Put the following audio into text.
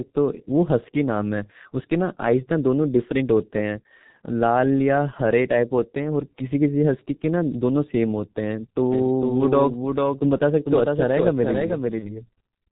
सकते हो वो हस्की नाम है उसके ना आइज ना दोनों डिफरेंट होते हैं लाल या हरे टाइप होते हैं और किसी किसी हस्की के ना दोनों सेम होते हैं तो वो डॉग तुम बता सकते हो अच्छा रहेगा मेरे लिए